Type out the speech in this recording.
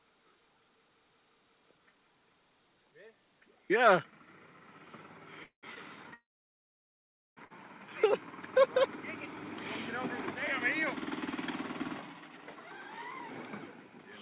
Yeah.